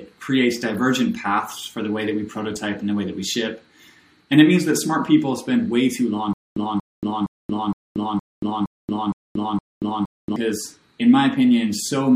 creates divergent paths for the way that we prototype and the way that we ship. And it means that smart people spend way too long because, in my opinion, so